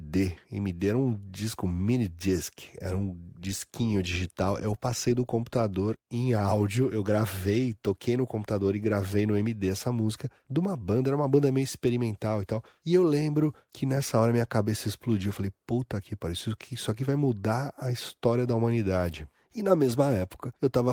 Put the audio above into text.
MD. MD era um disco um mini disc, era um disquinho digital. Eu passei do computador em áudio, eu gravei, toquei no computador e gravei no MD essa música de uma banda, era uma banda meio experimental e tal. E eu lembro que nessa hora minha cabeça explodiu. Eu falei, puta que pariu, isso aqui, isso aqui vai mudar a história da humanidade. E na mesma época, eu estava